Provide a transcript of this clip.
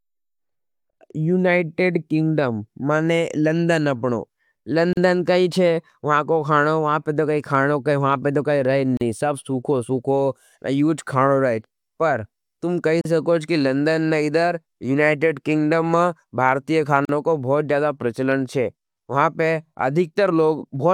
United Kingdom, यानी London अपनों, London कहीं छे। वहो का खानो, वाहो का रहनो, सूखा सूखा यूज़ खाना रहच। पर तुम कह स्कोच की यूनाइटेड किंगडम में भारतीय खानो का बहुत जायद प्रचलन छे। वाह पे अधिकतर लोग बहुत